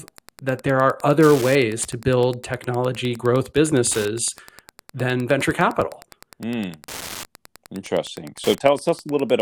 that there are other ways to build technology growth businesses than venture capital. Mm. Interesting. So tell us, tell us a little bit